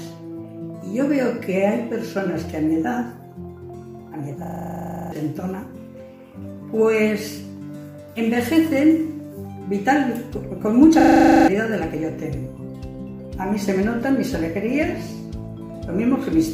y yo veo que hay personas que a mi edad, a mi edad, setentona, pues envejecen vital, con mucha vitalidad de la que yo tengo. A mí se me notan mis alegrías, lo mismo que mis